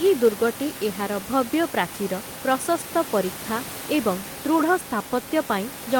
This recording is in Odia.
ଏହି ଦୁର୍ଗଟି ଏହାର ଭବ୍ୟ ପ୍ରାଚୀର, ପ୍ରଶସ୍ତ ପରିଖା ଏବଂ ଦୃଢ଼ ସ୍ଥାପତ୍ୟ ପାଇଁ